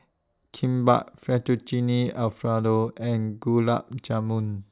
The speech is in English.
Kimbap Fettuccine Alfredo and Gulab Jamun